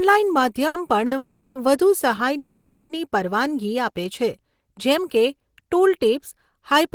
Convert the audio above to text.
online માધ્યમ પણ વધુ સહાયની પરવાનગી આપે છે, જેમ કે ટૂલટિપ્સ,